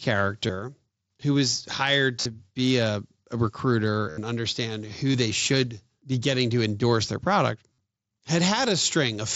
character, who was hired to be a, a recruiter and understand who they should be getting to endorse their product, had had a string of